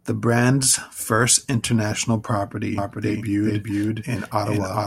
The brand's first international property debuted in Ottawa,